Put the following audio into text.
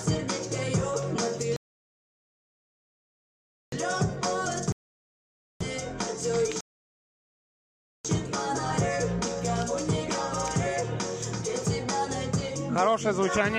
Хорошее звучание.